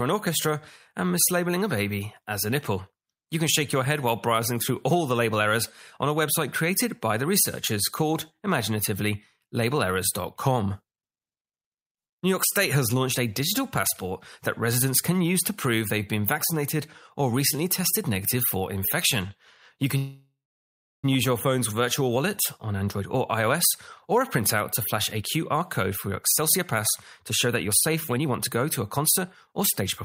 an orchestra and mislabeling a baby as a nipple. You can shake your head while browsing through all the label errors on a website created by the researchers called, imaginatively, labelerrors.com. New York State has launched a digital passport that residents can use to prove they've been vaccinated or recently tested negative for infection. You can use your phone's virtual wallet on Android or iOS, or a printout to flash a QR code for your Excelsior Pass to show that you're safe when you want to go to a concert or stage